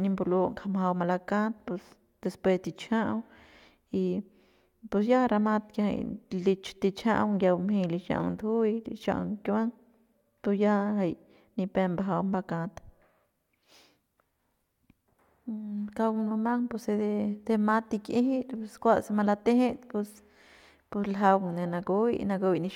nip mbal'u ja majau malakat pus despues tichajau y pus ya ramat kiaja ti tichijiau ya bumjey lixaung ndujuy lixi'aung kiuang pu ya jay nipep mbajau mbakat kauk munumang puse de mat tik'ijit rapu se kua se malatejet pus ljaung ne nakui nakui